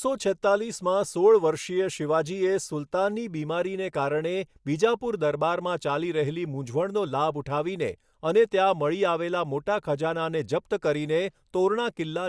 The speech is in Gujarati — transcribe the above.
છેત્તાલીસમાં સોળ વર્ષીય શિવાજીએ સુલતાનની બીમારીને કારણે બીજાપુર દરબારમાં ચાલી રહેલી મૂંઝવણનો લાભ ઉઠાવીને અને ત્યાં મળી આવેલા મોટા ખજાનાને જપ્ત કરીને તોરણા કિલ્લાને